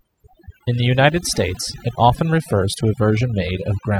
In the United States, it often refers to a version made of